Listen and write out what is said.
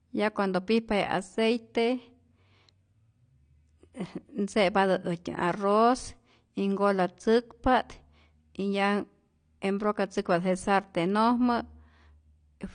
ya cuando pijpa je aceite, y tze'patä äjtyä arroz y golatzäkpa't ya embrocatzäkpa't je sartenhojmä,